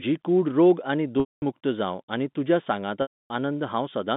म्हजी कूड रोग आनी मुक्त जावं आनी तुज्या सांगाताचो आनंद हांव सदांच